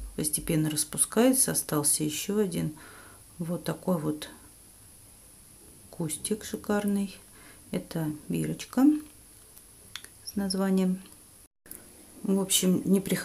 постепенно распускаются. Остался еще один вот такой вот кустик шикарный. Это бирочка с названием. В общем, неприхотливое